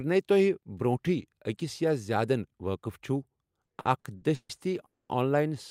اگرنے توہہِ برونٹھٕے اَکِس یا زیادن وٲقف چھِو ، اَکھ دستی آن لایِن